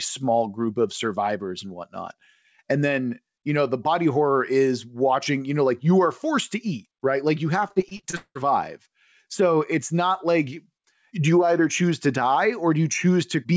small group of survivors and whatnot. And then, you know, the body horror is watching, you know, like you are forced to eat, right? Like you have to eat to survive. So it's not like do you either choose to die or do you choose to